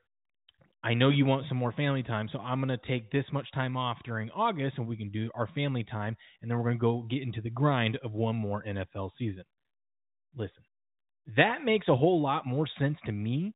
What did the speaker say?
I know you want some more family time, so I'm going to take this much time off during August and we can do our family time. And then we're going to go get into the grind of one more NFL season. Listen, that makes a whole lot more sense to me